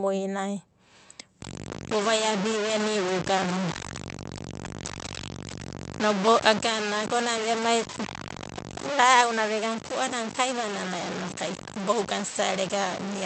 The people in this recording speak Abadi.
aemuinai. Vu vaiabi veni inoku agonana vemai ra'auna vegana ku'anana kaivanana a'ana bouganai isa ero ega miada